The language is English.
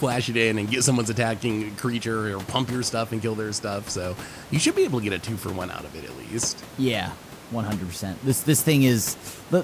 flash it in and get someone's attacking creature or pump your stuff and kill their stuff. So you should be able to get a two for one out of it at least. Yeah, one hundred percent. This this thing is the,